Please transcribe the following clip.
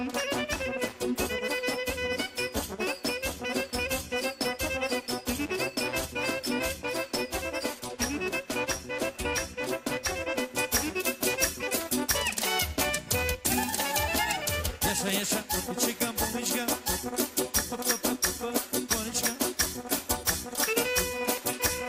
Deixa, estica, estica